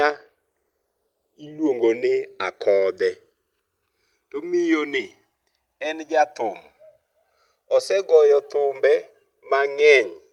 iluongo ni Akodhe. To miyo ni en ja thum. Osegoyo thumbe mang'eny